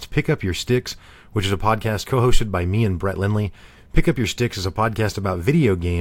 Pick Up Your Sticks, which is a podcast co hosted by me and Brett Lindley. Pick Up Your Sticks is a podcast about video games